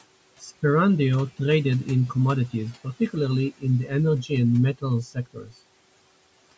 Sperandeo traded in commodities, particularly in the energy and metals sectors.